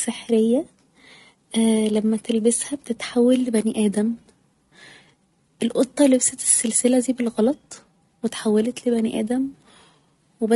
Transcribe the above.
سحرية لما تلبسها بتتحول لبني ادم القطة لبست السلسلة دي بالغلط و اتحولت لبني ادم و